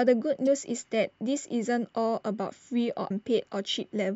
but the good news is that this isn't all about free or unpaid or cheap lamb